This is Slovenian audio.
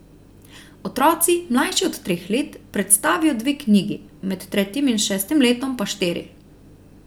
Otroci, mlajši od treh let, predstavijo dve knjigi, med tretjim in šestim letom pa štiri.